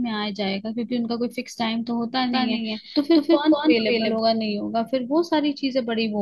में आ जाएगा क्योंकि उनका कोई फिक्स टाइम तो होता नहीं है तो फिर कौन अवेलेबल होगा नहीं होगा फिर वो सारी चीजें बड़ी वो